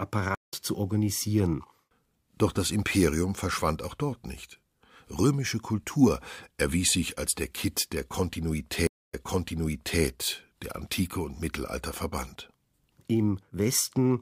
Apparat zu organisieren. Doch das Imperium verschwand auch dort nicht. Römische Kultur erwies sich als der Kitt der Kontinuität, der Antike und Mittelalter verband im Westen